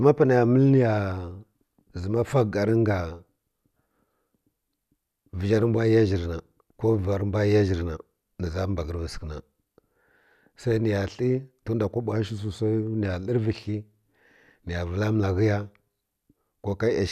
ma pane ya məl ni ya ni zəma fa gar nga vəzhi rə mbw ya zhi rə na ko vəzhi rə mbw ya zhi rə na ni zha mbaghərəvi səkə na sui ni ya heyi tun nda kobo wa shi susai ni ya lərvi hi ni ya vəla məl ghə ya ko ka yasəki